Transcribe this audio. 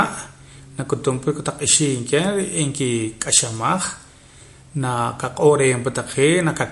nakutum pa kotaq ixiim keh y nkik'axamaj naqaq'oor'eem pa taqee'